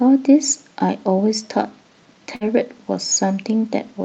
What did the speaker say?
this I always thought tarot was something that